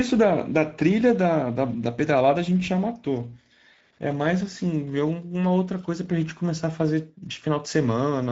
isso da, da trilha, da, da, da pedalada, a gente já matou. É mais assim, ver um- uma outra coisa pra gente começar a fazer de final de semana